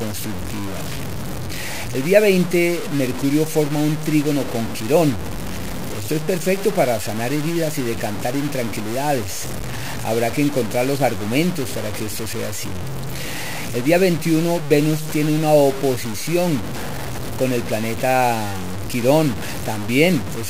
constructiva. El día 20, Mercurio forma un trígono con Quirón, esto es perfecto para sanar heridas y decantar intranquilidades. Habrá que encontrar los argumentos para que esto sea así. El día 21 Venus tiene una oposición con el planeta Quirón. También es